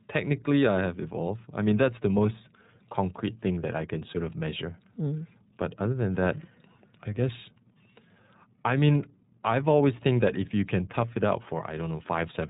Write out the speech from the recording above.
technically I have evolved. I mean, that's the most concrete thing that I can sort of measure. Mm. But other than that, I guess. I mean, I've always think that if you can tough it out for I don't know five seven